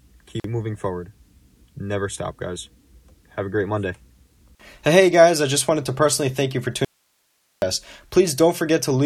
keep moving forward. Never stop, guys. Have a great Monday. Hey guys, I just wanted to personally thank you for tuning podcast. Please don't forget to